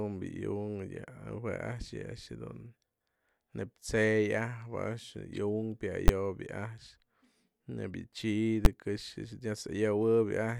bi'i iunkë yë jue a'ax dun nebyë tsë'ëy ajpë a'ax iunkë pya'ayobya yë a'ax neyb yë chi'idën kë'xë a'ax nyat'sayowëbë yë